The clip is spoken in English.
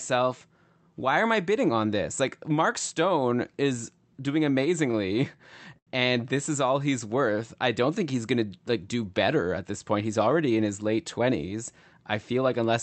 myself, why am I bidding on this? Like Mark Stone is doing amazingly, and this is all he's worth. I don't think he's gonna like do better at this point. He's already in his late twenties. I feel like unless